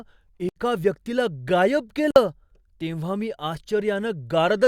एका व्यक्तीला गायब केलं तेव्हा मी आश्चर्यानं गारदच